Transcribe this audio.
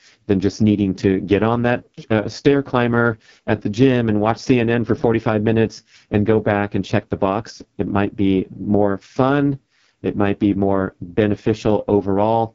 than just needing to get on that uh, stair climber at the gym and watch CNN for 45 minutes and go back and check the box. It might be more fun. It might be more beneficial overall